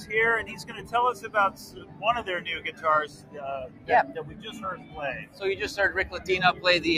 here, and he's going to tell us about one of their new guitars uh, that, yep. that we just heard play. So you just heard Ric Latina play the